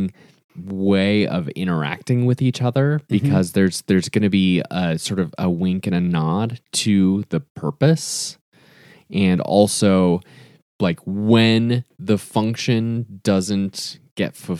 way of interacting with each other mm-hmm. because mm-hmm. there's there's going to be a sort of a wink and a nod to the purpose and also like when the function doesn't get